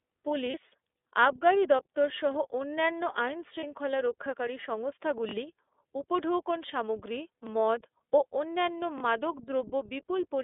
police, আবগারি দপ্তর সহ অন্যান্য আইন শৃঙ্খলা রক্ষাকারী সংস্থাগুলি উপঢৌকন সামগ্রী, মদ ও অন্যান্য মাদক দ্রব্য বিপুল